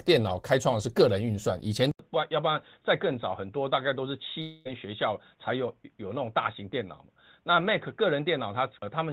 电脑开创的是个人运算，以前的不然要不然在更早很多大概都是企跟学校才有有那种大型电脑嘛。那 Mac 个人电脑，他他们形